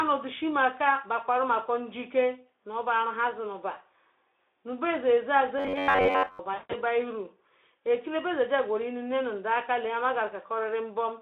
andodo si ba kwaru engike nu bo zinuba nu bezen zensaya oyo obonu mgbo